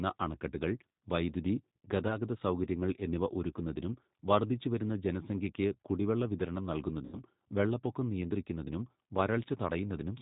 അണക്കെട്ടുകൾ വൈദ്യുതി, ഗതാഗത സൗകര്യങ്ങൾ എന്നിവ ഒരുക്കുന്നതിനും വർദ്ധിച്ചുവരുന്ന ജനസംഖ്യയ്ക്ക് കുടിവെള്ള വിതരണം നൽകുന്നതിനും വെള്ളപ്പൊക്കം നിയന്ത്രിക്കുന്നതിനും വരൾച്ച തടയുന്നതിനും